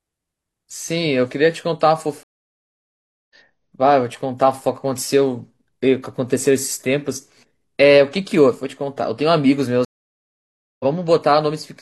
Sim, eu queria te contar uma fofoca, Vai, eu vou te contar a fofoca que aconteceu, eh, que aconteceu esses tempos. É, o que que houve? Vou te contar. Eu tenho amigos meus, vamos botar nomes